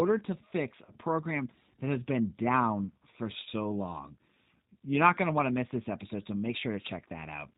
order to fix program that has been down for so long. You're not going to want to miss this episode, so make sure to check that out.